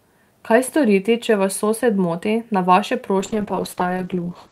Kaj storiti, če vas sosed moti, na vaše prošnje pa ostaja gluh.